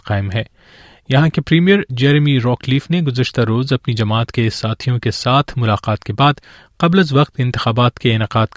قائم ہے یہاں کے پریمیئر جیریمی راکلیف نے گزشتہ روز اپنی جماعت کے ساتھیوں کے ساتھ ملاقات کے بعد قبل از وقت انتخابات کے انعقاد